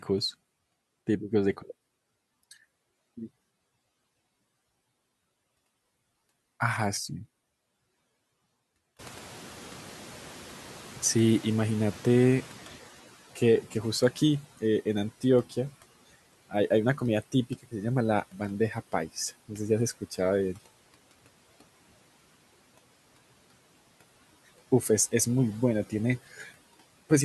típicos, típicos de Colombia. Ajá, sí. Sí, imagínate que, que justo aquí eh, en Antioquia hay, hay una comida típica que se llama la bandeja paisa. No sé si has escuchado de ella. Uf, es, es muy buena. Tiene, pues